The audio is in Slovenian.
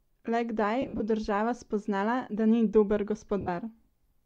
Le kdaj bo država spoznala, da ni dober gospodar?